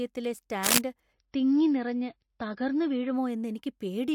സ്‌റ്റേഡിയത്തിലെ സ്റ്റാൻഡ് തിങ്ങി നിറഞ്ഞ് തകർന്നു വീഴുമോ എന്നെനിക്ക് പേടിയായി.